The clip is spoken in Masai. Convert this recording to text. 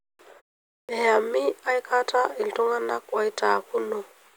Miyamini aikata iltung'ana oitaakuno.